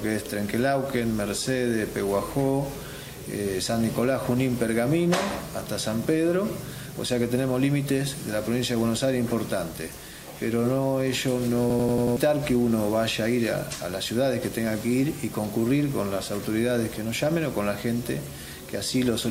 que es Trenquelauquen, Mercedes, Peguajó, eh, San Nicolás, Junín, Pergamino, hasta San Pedro, o sea que tenemos límites de la provincia de Buenos Aires importantes pero no ello no quitar que uno vaya a ir a, las ciudades que tenga que ir y concurrir con las autoridades que nos llamen o con la gente que así lo